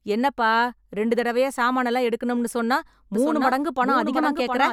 என்னப்பா ரெண்டு தடவயா சாமானெல்லாம் எடுக்கணும்னு சொன்னா, மூணு மடங்கு பணம் அதிகமா கேக்கற?